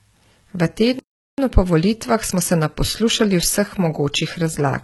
V tednu po volitvah smo se naposlušali vseh mogočih razlag.